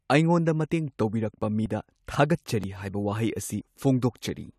ꯑꯩꯉꯣꯟꯗ ꯃꯇꯦꯡ ꯇꯧꯕꯤꯔꯛꯄ ꯃꯤꯗ ꯊꯥꯒꯠꯆꯔꯤ ꯍꯥꯏꯕ ꯋꯥꯍꯩ ꯑꯁꯤ ꯐꯣꯡꯗꯣꯛꯆꯔꯤ꯫